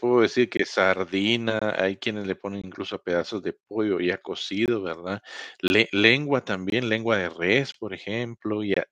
puedo decir que sardina, hay quienes le ponen incluso a pedazos de pollo ya cocido, ¿verdad? Le lengua también, lengua de res, por ejemplo, y a